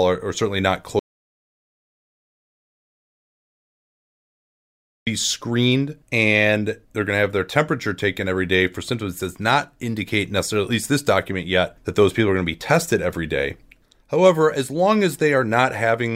or, or, certainly not close be screened and they're going to have their temperature taken every day for symptoms does not indicate necessarily at least this document yet that those people are going to be tested every day However, as long as they are not having